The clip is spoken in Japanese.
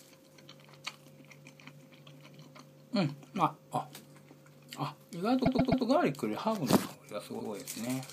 うん。うん、まあ、あ、あ、意外とガーリックよりハーブのがすごいですね